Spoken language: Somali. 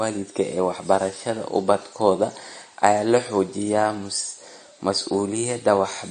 waalidka ee waxbarashada ubadkooda ayaa la xoojiyaa, mas'uuliyadda